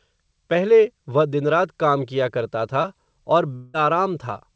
पहले, वह दिन रात काम किया करता था, और बेआराम था